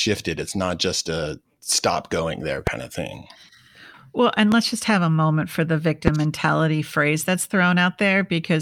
shift it. It's not just a stop going there kind of thing. Well, and let's just have a moment for the victim mentality phrase that's thrown out there because